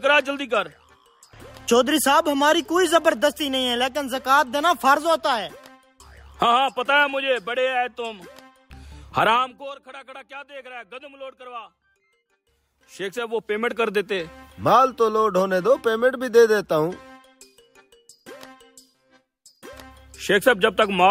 करा जल्दी कर चौधरी साहब हमारी कोई जबरदस्ती नहीं है लेकिन जकत देना फर्ज होता है हाँ हाँ पता है मुझे बड़े है तुम हराम को और खड़ा खड़ा क्या देख रहा है गदम लोड करवा शेख साहब वो पेमेंट कर देते माल तो लोड होने दो पेमेंट भी दे देता हूँ शेख साहब जब तक माल